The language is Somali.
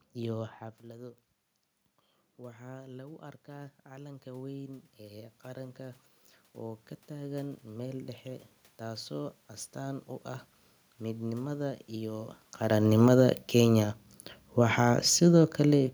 iyo xaflado. Waxaa lagu arkaa calanka weyn ee qaranka oo ka taagan meel dhexe, taasoo astaan u ah midnimada iyo qaranimada Kenya. Waxaa sidoo kale